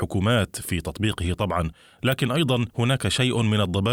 الحكومات في تطبيقه طبعا لكن أيضا هناك شيء من الضبابية